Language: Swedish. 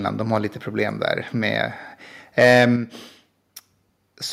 de har lite problem där med... Eh,